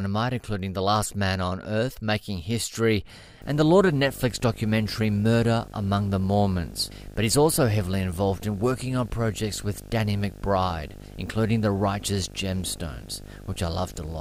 Dynamite, including The Last Man on Earth, Making History, and the lauded Netflix documentary Murder Among the Mormons. But he's also heavily involved in working on projects with Danny McBride, including The Righteous Gemstones, which I loved a